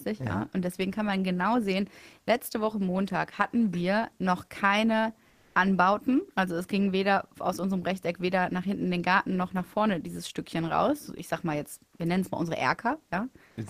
ja. ja. Und deswegen kann man genau sehen, letzte Woche Montag hatten wir noch keine Anbauten. Also es ging weder aus unserem Rechteck weder nach hinten in den Garten noch nach vorne dieses Stückchen raus. Ich sag mal jetzt, wir nennen es mal unsere Erker, ja?